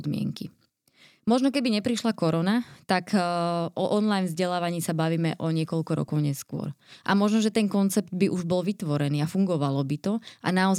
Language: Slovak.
podmienky. Možno keby neprišla korona, tak e, o online vzdelávaní sa bavíme o niekoľko rokov neskôr. A možno, že ten koncept by už bol vytvorený a fungovalo by to a naozaj